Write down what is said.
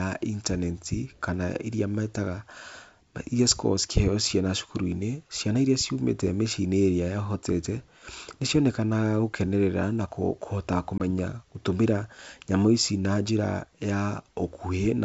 ya intaneti ,kana ĩrĩa metaga , ĩrĩa cikoragwo cikĩheo ciana cukuru-inĩ, ciana iria ciumĩte mĩciĩ ĩrĩa ĩhotete, nĩ cionekaga gũkenerera na kũhota gũtũmĩra nyamũ ici na njĩra ya ũkuhĩ na